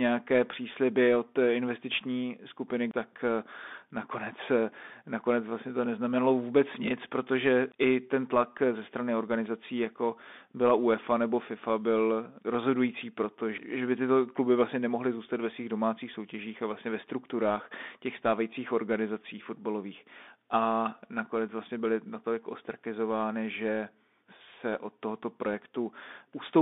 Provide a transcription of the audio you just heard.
nějaké přísliby od investiční skupiny, tak e, nakonec, nakonec vlastně to neznamenalo vůbec nic, protože i ten tlak ze strany organizací, jako byla UEFA nebo FIFA, byl rozhodující proto, že by tyto kluby vlastně nemohly zůstat ve svých domácích soutěžích a vlastně ve strukturách těch stávajících organizací fotbalových. A nakonec vlastně byly natolik ostrakizovány, že se od tohoto projektu